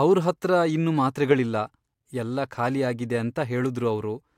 ಅವ್ರ್ ಹತ್ರ ಇನ್ನು ಮಾತ್ರೆಗಳಿಲ್ಲ, ಎಲ್ಲ ಖಾಲಿ ಆಗಿದೆ ಅಂತ ಹೇಳುದ್ರು ಅವ್ರು.